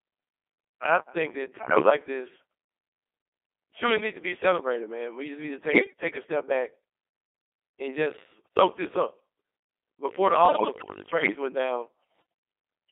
I think that times like this truly need to be celebrated, man. We just need to take take a step back and just soak this up. Before the all before the trades went down,